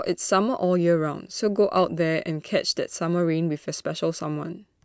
it's summer all year round so go out there and catch that summer rain with special someone